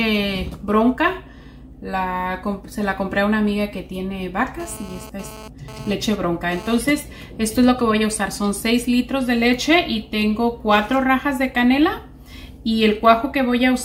leche bronca. La, se la compré a una amiga que tiene vacas y esta es leche bronca. Entonces, esto es lo que voy a usar. Son 6 litros de leche y tengo 4 rajas de canela. Y el cuajo que voy a